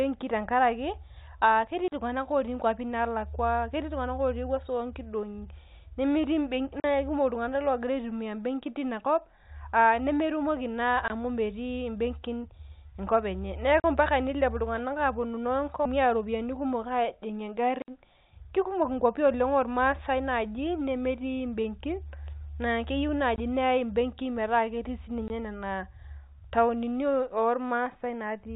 imbeki tenkaraki aa ketii iltunaganak otii nkwapi nalakwa ,ketii iltnganak otii ewuaso oonkidongi nimi naa ikmok iltunganak ogira aitmia mbenkin tina kop aa nemetumoki naa amu metii mbenkin enkop enye. neku mpaka nilepu iltunganak noo Ngong ayau iropiyiani kumok ajing ingarin. kikumok inkwapi oormaase naji nemetii mbenkin naa keyieu nai naa keetae mbekin metaa ketii sininche nena taonini oormaasae natii